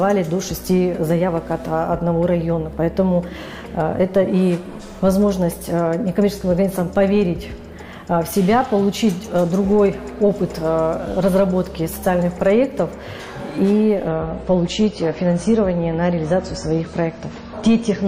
до шести заявок от одного района. Поэтому это и возможность некоммерческим организациям поверить а, в себя, получить э, другой опыт э, разработки социальных проектов и э, получить финансирование на реализацию своих проектов. Те